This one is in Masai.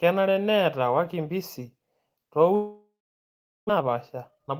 Kenare neeta wakimbisi too naapasha